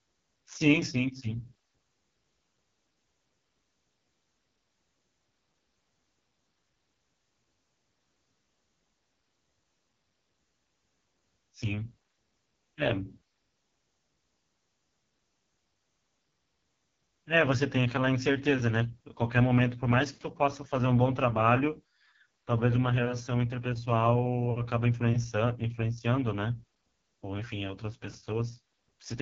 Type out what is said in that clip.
Sim, sim, sim, sim. É, É, você tem aquela incerteza, né? Qualquer momento, por mais que eu possa fazer um bom trabalho, talvez uma relação interpessoal acaba influencia, influenciando, né? Ou enfim, outras pessoas. Você tem